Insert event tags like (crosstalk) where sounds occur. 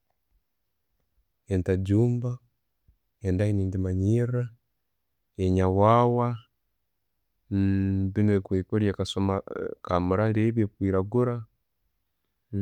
entajumba, endayi ne'gimanyiira, enawawa, (hesitation) binu ebikusoma kamurari ebyo'ebikwiragura,